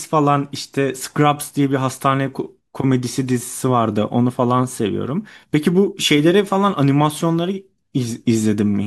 falan işte Scrubs diye bir hastane ko- komedisi dizisi vardı. Onu falan seviyorum. Peki bu şeyleri falan animasyonları iz- izledin mi